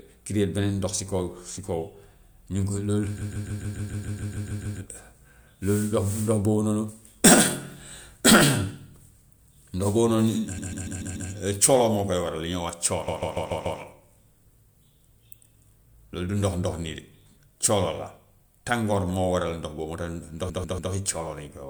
create beneen ndox si kaw si kaw ñu ko loolu loolu ndox bu ndox boobu noonu ndox boobu noonu cóolóol moo koy waral li ñuy wax cóolóol, loolu du ndox ndox nii rek cóolóol la, tàngoor moo waral ndox boobu moo tax ndoxi cóolóol lañu koo